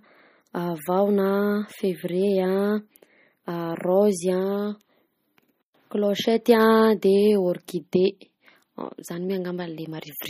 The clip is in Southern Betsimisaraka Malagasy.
a vahona, fevrier a, raozy a, clochette a, de orkide zany mi angamba le marivorivo